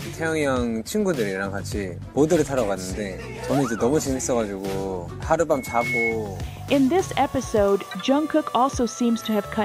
태형이 친구들이랑 같이 보드를 타러 갔는데 저는 이제 너무 재밌어가지고 하룻밤 자고 In this episode, Jungkook also seems to have cut